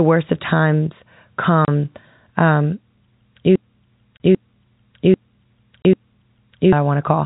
worst of times come, um, you that I want to call.